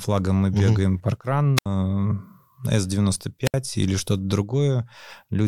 флагом мы бегаем угу. паркран, S95 или что-то другое.